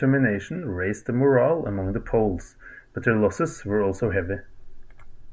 determination raised the morale among the Poles, but their losses were also heavy.